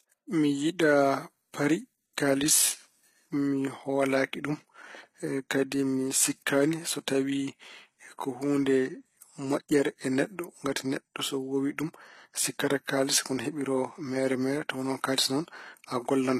Mi yiɗaa pari kaalis, mi hoolaaki ɗum. Kadi mi sikkaani so tawi ko huunde moƴƴere e neɗɗo. Ngati so neɗɗo woowi ɗum sikkata kaalis ine heɓooro mehre mehre. Tawa noon kaalis noon, a gollan